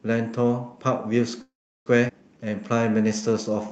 Lentor Parkview Square and Prime Minister's